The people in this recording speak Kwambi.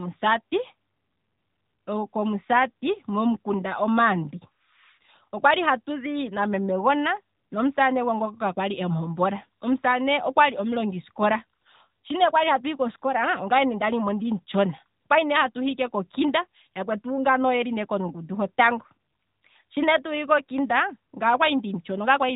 komusati, komusati momukunda omaandi, okwali hatuzi na memegona nomusamane gwe ngoka kwali emuhombola, omusamane okwali omulongiskola, shi ne kwali hatu hi koskola, ongaye ne ndalimo omutshona. okwali hatuyi kokinda manga yakwetu yamwe yeli mongundu hotango shi ne tuli kokinda ongaye ndalipo ndi mutshona, ongaye